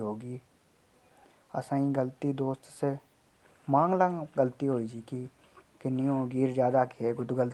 होगी। कई केगो